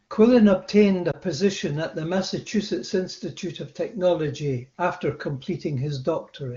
Quillen obtained a position at the Massachusetts Institute of Technology after completing his doctorate.